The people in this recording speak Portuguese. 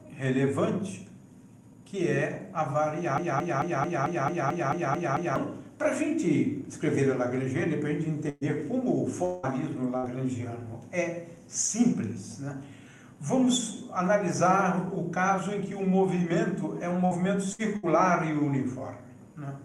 relevante, que é a variável Então, para a gente escrever a lagrangiana, para a gente entender como o formalismo lagrangiano é simples. Né? Vamos analisar o caso em que o movimento é um movimento circular e uniforme. Né?